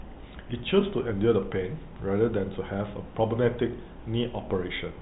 he chose to endure the pain rather than to have problematic knee operation